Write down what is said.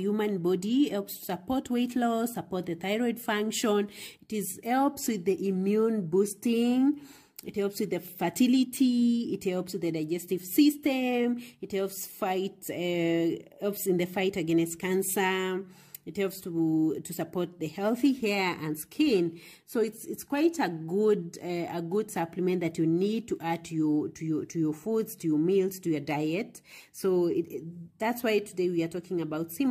human body. It helps support weight loss, support the thyroid function. It is helps with the immune boosting. It helps with the fertility. It helps with the digestive system. It helps fight, uh, helps in the fight against cancer. It helps to to support the healthy hair and skin. So it's it's quite a good uh, a good supplement that you need to add to your to your to your foods, to your meals, to your diet. So it, it, that's why today we are talking about sea